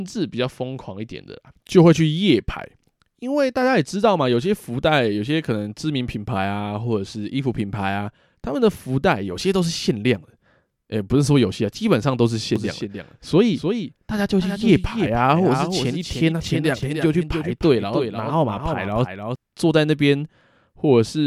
至比较疯狂一点的，就会去夜排。因为大家也知道嘛，有些福袋，有些可能知名品牌啊，或者是衣服品牌啊，他们的福袋有些都是限量的，诶，不是说有些啊，基本上都是限量的。所以大家就去夜排啊，或者是前一天啊、前两天就去排队，然后拿号码牌，然后坐在那边，或者